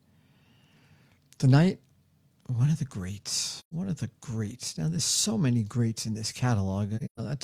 Tonight, one of the greats, one of the greats. Now there's so many greats in this catalog. You know, that's